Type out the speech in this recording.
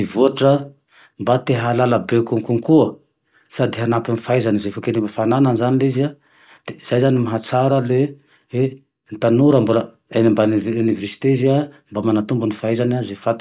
hivoatra mba te halala bekonkokoa, sady hanampy ny fahaizany izay mba fa kely izay fananany zane le izy a, de zay zane mahatsara le e ny tanora mbola eny ambany oniversite izy a, mba manatombo izay fahaizany mba fantany.